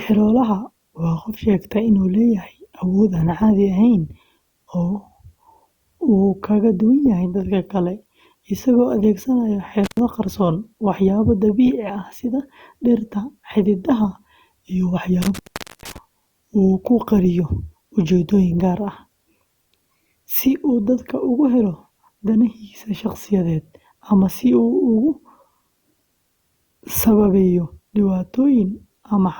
Sixiroolaha waa qof sheegta inuu leeyahay awood aan caadi ahayn oo uu kaga duwanyahay dadka kale, isagoo adeegsanaya xeelado qarsoon, waxyaabo dabiici ah sida dhirta, xididada, iyo waxyaabo oo uu ku qariyo ujeedooyin gaar ah, si uu dadka uga helo danahiisa shakhsiyadeed ama si uu ugu sababeeyo dhibaatooyin ama